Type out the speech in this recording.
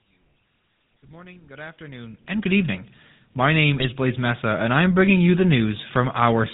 you. Good morning, good afternoon, and good evening. My name is Blaise Mesa, and I'm bringing you the news from our